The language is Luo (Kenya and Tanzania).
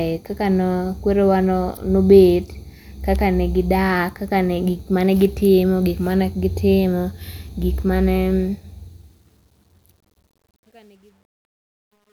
kakane kwerewa nobet kaka negidak kakane gik mane gitimo gik manok gitimo gik mane ,kaka ne ,gi gini be